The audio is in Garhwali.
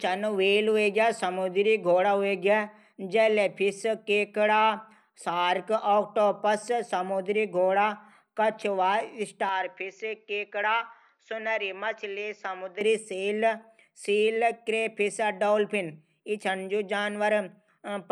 हवेल समुद्री घोडा, जैलीफिस केकडा सार्क ऑक्टोपस कछुआ। समुद्री सील। डाल्फिन।